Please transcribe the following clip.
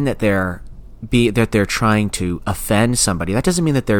that they're be that they're trying to offend somebody. That doesn't mean that they're